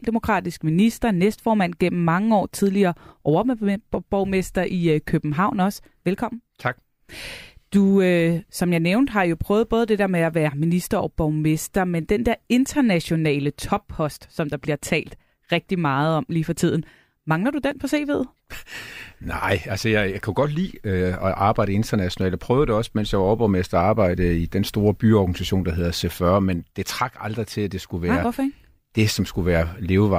socialdemokratisk minister, næstformand gennem mange år, tidligere overborgmester i øh, København også. Velkommen. Tak. Du, øh, som jeg nævnte, har jo prøvet både det der med at være minister og borgmester, men den der internationale toppost, som der bliver talt rigtig meget om lige for tiden, Mangler du den på CV'et? Nej, altså jeg, jeg kan godt lide øh, at arbejde internationalt. Jeg prøvede det også, mens jeg var overborgmester arbejde i den store byorganisation, der hedder C40, men det trak aldrig til, at det skulle være Nej, det, som skulle være levevejen